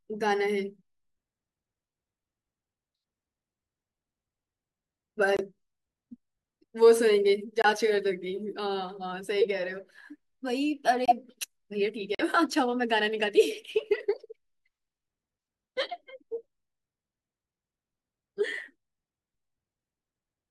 गाना है बस वो सुनेंगे जांच कर लगी हाँ हाँ सही कह रहे हो वही अरे भैया ठीक है अच्छा हुआ मैं गाना नहीं गाती